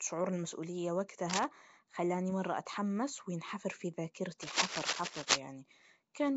شعور المسؤولية وقتها, خلاني مرة أتحمس, وينحفر في ذاكرتي حفر حفر, يعني كان